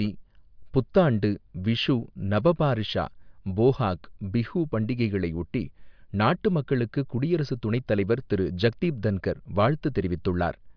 புத்தாண்டு, விஷு, நப பாரிஷா, போஹாக் பிஹு பண்டிகைகளையொட்டி நாட்டு மக்களுக்குக் குடியரசு துணைத்தலைவர் திரு ஜக்தீப் தன்கர் வாழ்த்து தெரிவித்துள்ளார்.